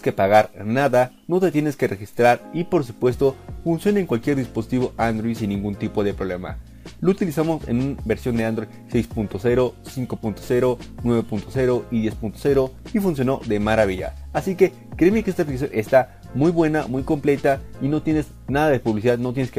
que pagar nada, no te tienes que registrar y por supuesto funciona en cualquier dispositivo Android sin ningún tipo de problema. Lo utilizamos en una versión de Android 6.0, 5.0, 9.0 y 10.0 y funcionó de maravilla. Así que créeme que esta aplicación está muy buena, muy completa y no tienes nada de publicidad, no tienes que